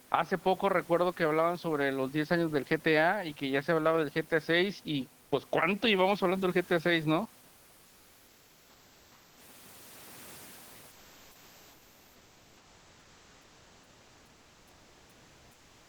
Hace poco recuerdo que hablaban sobre los 10 años del GTA y que ya se hablaba del GTA 6 y pues cuánto llevamos hablando del GTA 6, ¿no?